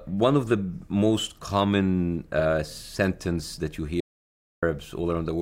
one of the most common uh, sentence that you hear Arabs all around the